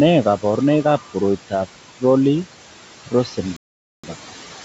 Nee kabarunoikab koroitoab Rowley Rosenberg?